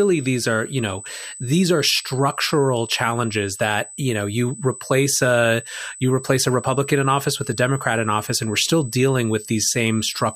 really these are, you know, these are structural challenges that, you know, you replace a you replace a Republican in office with a Democrat in office and we're still dealing with these same structural